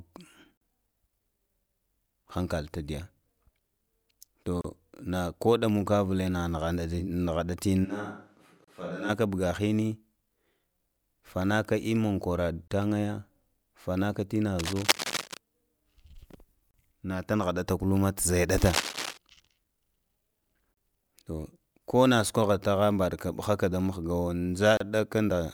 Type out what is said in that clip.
hankal ta diya, do nako ɗa muka ville na na haɗatin-na faɗanaka buga hini, fana ka min koraɗa tamga fanaka inazo, nata nuhatana ta zeɗata, ko na sukwa hata ɓa ɓaɗa ɓahata da muhgawo ntsaɗa ka